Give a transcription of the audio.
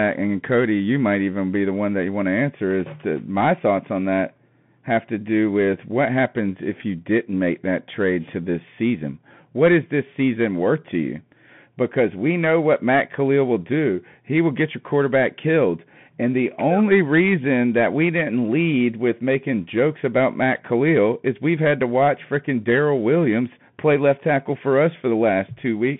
that? And Cody, you might even be the one that you want to answer. Is that my thoughts on that have to do with what happens if you didn't make that trade to this season? What is this season worth to you? Because we know what Matt Kalil will do. He will get your quarterback killed. And the only reason that we didn't lead with making jokes about Matt Kalil is we've had to watch freaking Daryl Williams play left tackle for us for the last two weeks,